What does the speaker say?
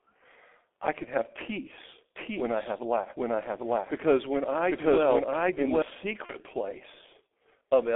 I can have peace when I have lack. Because when I dwell in the secret place of